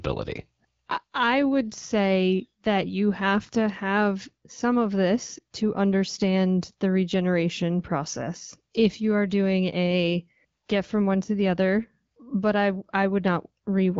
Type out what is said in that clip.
I would say that you have to have some of this to understand the regeneration process. If you are doing a get from one to the other, but I I would not rewatch